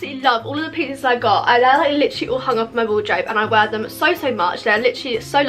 love all of the pieces I got. And uh, they're like literally all hung up in my wardrobe and I wear them so so much. They're literally so